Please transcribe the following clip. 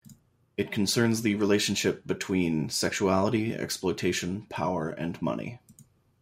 It concerns the relationship between sexuality, exploitation, power and money.